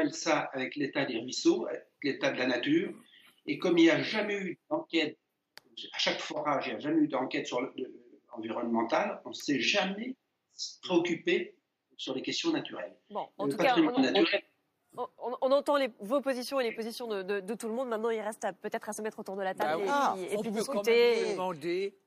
ça avec l'état des ruisseaux, avec l'état de la nature. Et comme il n'y a jamais eu d'enquête à chaque forage, il n'y a jamais eu d'enquête sur environnementale. On ne s'est jamais préoccupé sur les questions naturelles. Bon, en tout cas, on, entend vos positions et les positions de, tout le monde. Maintenant, il reste peut-être à se mettre autour de la table bah et, puis ah, discuter. On quand même demander